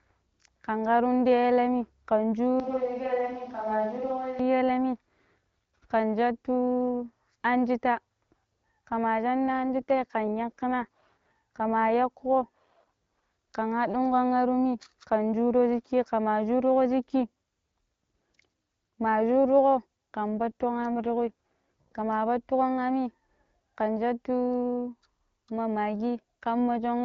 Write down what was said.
kan karu ti yalami ka juro ji ki yalami kama juro ji yalammi kan jettu anjita kama janna anjita ka yakina kama yakuƙo kan hadu kan arun ii kan shurƙo jiki, kama shurƙo jiki ma shurƙo kan batto am ti ƙwi kama battuƙo aamin kam shattu ma maggi kamma shọn